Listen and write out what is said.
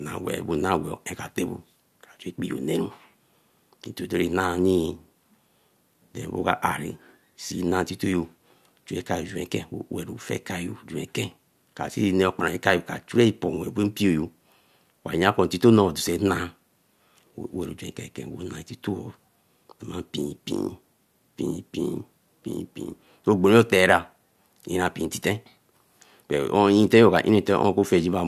wo nah weeh kra kpenru chu kpee yo neru bae ntito ra nari oka kpee yo neru bae ntito ra nari oka ari see na ntito yoo, chu ekayo juen ken, ofe kayo juenke, a churi epo wen bo mpioyo wa yan ko ntito nee juenke na pien pien pien pien.